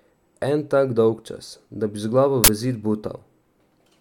En tak dolgčas, da bi z glavo v zid butal.